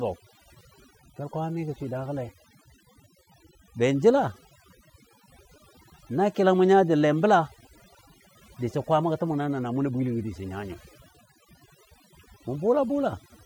bɔ. Kel Kwaamai mi gə swɨ daagɔle, ben jəla na kilamɔ nya jəlle bəla diso Kwaamagɔ təgən a nən a mʊno bwiligɔ dison nya nyo. Mə bʊla bʊla